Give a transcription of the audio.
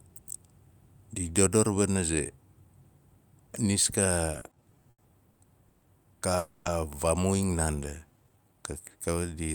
ka vaamuing naandi, kawit di